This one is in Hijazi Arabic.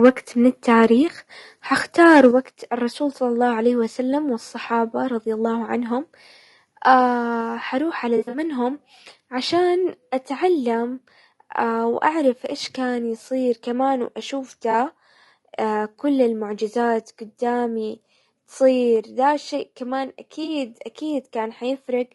وقت من التاريخ، حختار وقت الرسول صلى الله عليه وسلم والصحابة رضي الله عنهم، حروح على زمنهم عشان اتعلم واعرف ايش كان يصير كمان واشوف دا، كل المعجزات قدامي تصير دا شيء كمان اكيد اكيد كان حيفرق